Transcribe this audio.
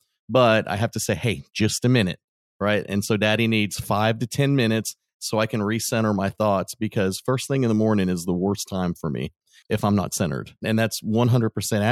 but I have to say, hey, just a minute, right? And so daddy needs five to 10 minutes so I can recenter my thoughts because first thing in the morning is the worst time for me if I'm not centered. And that's 100%